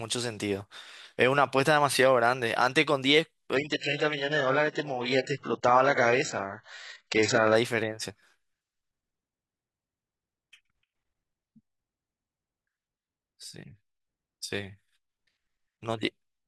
mucho sentido. Es una apuesta demasiado grande. Antes con 10, 20, 30 millones de dólares te movías, te explotaba la cabeza. ¿verdad? Que esa era la diferencia. Sí, sí. No